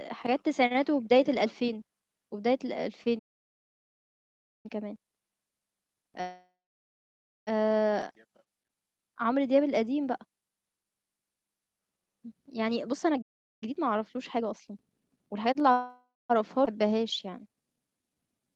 حاجات التسعينات وبداية الألفين وبداية الألفين كمان آه، عمرو دياب القديم بقى يعني بص أنا الجديد ما أعرفلوش حاجة أصلا والحاجات اللي أعرفها بحبهاش يعني